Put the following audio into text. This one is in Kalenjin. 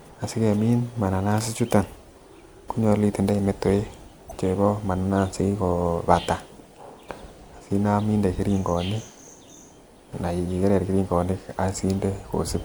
asigemin mananas ichuton konyoluu itindoii metoek cheboo mananas chegigobataa inaam inde keringonik anan igerr keringonik asinde kosuub